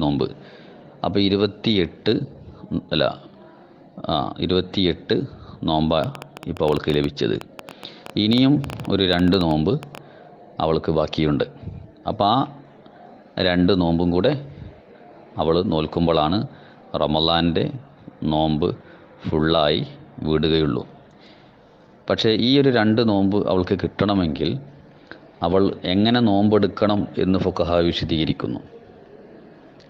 നോമ്പ് അപ്പോൾ ഇരുപത്തിയെട്ട് അല്ല ആ ഇരുപത്തിയെട്ട് നോമ്പാണ് ഇപ്പോൾ അവൾക്ക് ലഭിച്ചത് ഇനിയും ഒരു രണ്ട് നോമ്പ് അവൾക്ക് ബാക്കിയുണ്ട് അപ്പോൾ ആ രണ്ട് നോമ്പും കൂടെ അവൾ നോൽക്കുമ്പോഴാണ് റമലാൻ്റെ നോമ്പ് ഫുള്ളായി വിടുകയുള്ളൂ പക്ഷേ ഈ ഒരു രണ്ട് നോമ്പ് അവൾക്ക് കിട്ടണമെങ്കിൽ അവൾ എങ്ങനെ നോമ്പെടുക്കണം എന്ന് ഫുക്കഹ വിശദീകരിക്കുന്നു